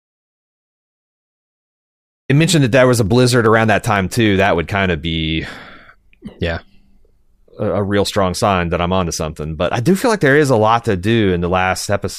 they mentioned that there was a blizzard around that time too, that would kind of be. Yeah a real strong sign that I'm onto something. But I do feel like there is a lot to do in the last